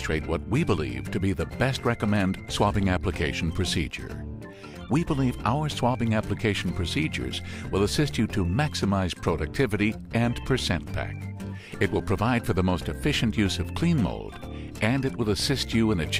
what we believe to be the best recommend swabbing application procedure. We believe our swabbing application procedures will assist you to maximize productivity and percent pack. It will provide for the most efficient use of Kleenmold and it will assist you in